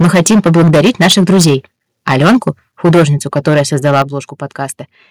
Мы хотим поблагодарить наших друзей. Аленку, художницу, которая создала обложку подкаста,